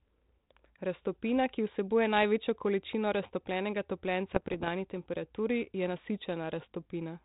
Raztopina, ki vsebuje največjo količino raztopljenega topljenca pri dani temperaturi, je nasičena raztopina.